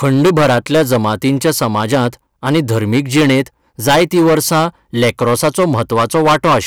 खंडभरांतल्या जमातींच्या समाजांत आनी धर्मीक जिणेंत जायतीं वर्सां लॅक्रोसाचो म्हत्वाचो वांटो आशिल्लो.